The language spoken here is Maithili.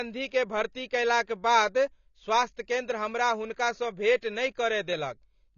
सम्बन्धीकेँ भर्ती कएलाक बाद स्वास्थ्य केन्द्र हमरा हुनकासँ भेँट नहि करय देलक